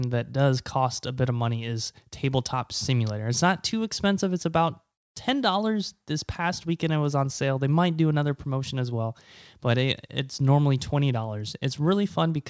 that does cost a bit of money is Tabletop Simulator. It's not too expensive, it's about $10 this past weekend it was on sale they might do another promotion as well but it, it's normally $20 it's really fun